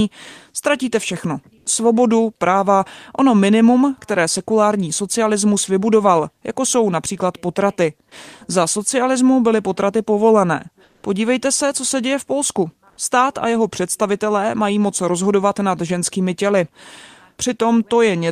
ztratíte všechno. Svobodu, práva, ono minimum, které sekulární socialismus vybudoval, jako jsou například potraty. Za socialismu byly potraty povolené. Podívejte se, co se děje v Polsku. Stát a jeho představitelé mají moc rozhodovat nad ženskými těly. Přitom to je